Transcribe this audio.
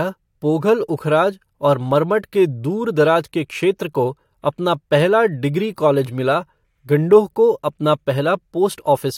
पोघल उखराज और मरमट के दूर दराज के क्षेत्र को अपना पहला डिग्री कॉलेज मिला, गंडोह को अपना पहला पोस्ट ऑफ़िस